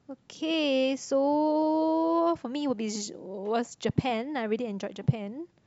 okay so for me will be uh was Japan I really enjoyed Japan